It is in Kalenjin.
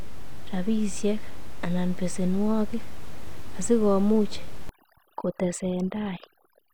rabishek anan besenwogik asigomuuch kotesentai